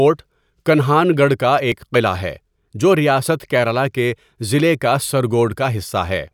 Fort, Kanhangad کا ایک قلعہ ہے جو ریاست کیرالہ کے ضلعے کاسرگوڈ کا حصہ ہے۔